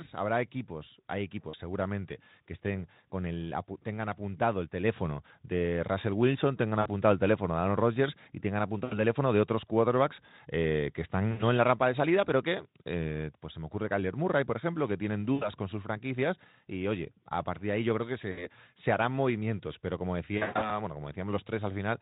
habrá equipos, hay equipos seguramente que estén con el tengan apuntado el teléfono de Russell Wilson, tengan apuntado el teléfono de Aaron Rodgers y tengan apuntado teléfono de otros quarterbacks eh, que están no en la rampa de salida, pero que eh, pues se me ocurre Kyler Murray, por ejemplo, que tienen dudas con sus franquicias y oye, a partir de ahí yo creo que se, se harán movimientos, pero como decía, bueno, como decíamos los tres al final,